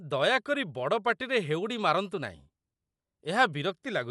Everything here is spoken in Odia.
ଦୟାକରି ବଡ଼ ପାଟିରେ ହେଉଡ଼ି ମାରନ୍ତୁ ନାହିଁ, ଏହା ବିରକ୍ତି